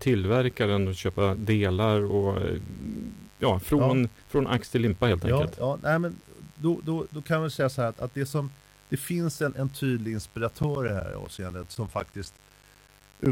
tillverkade den och köpa delar och eh, ja, från, ja. från ax till limpa helt ja, enkelt? Ja, nej, men då, då, då kan man säga så här att, att det, som, det finns en, en tydlig inspiratör i det här avseendet som faktiskt